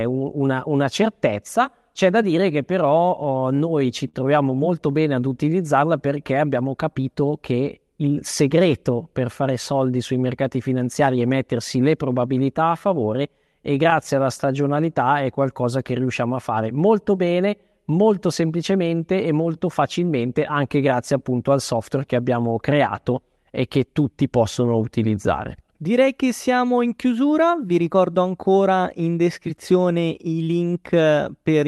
una, una certezza, c'è da dire che però oh, noi ci troviamo molto bene ad utilizzarla perché abbiamo capito che il segreto per fare soldi sui mercati finanziari è mettersi le probabilità a favore e grazie alla stagionalità è qualcosa che riusciamo a fare molto bene, molto semplicemente e molto facilmente anche grazie appunto al software che abbiamo creato e che tutti possono utilizzare. Direi che siamo in chiusura, vi ricordo ancora in descrizione i link eh, per